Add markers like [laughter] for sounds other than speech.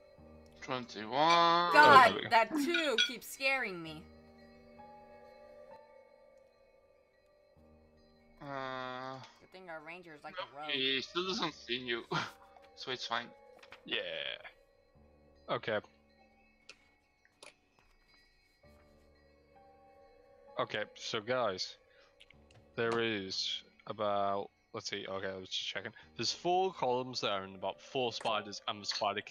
21. God, oh, that two keeps scaring me. Uh, Good thing our ranger is like no, a rogue. He still doesn't see you, [laughs] so it's fine. Yeah. Okay. Okay, so guys, there is about let's see. Okay, I was just checking. There's four columns there and about four spiders and the spider